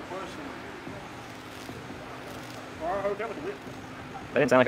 question. Our hotel looking lit. That didn't sound like a